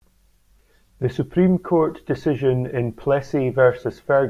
The Supreme Court decision in "Plessy versus